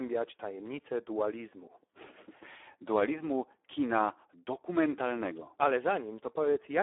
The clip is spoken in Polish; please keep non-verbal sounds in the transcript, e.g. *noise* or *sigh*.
zgłębiać tajemnicę dualizmu. *laughs* dualizmu kina dokumentalnego. Ale zanim, to powiedz,